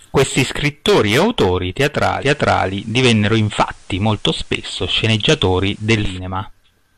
Questi scrittori e autori teatrali divennero infatti molto spesso sceneggiatori del free cinema.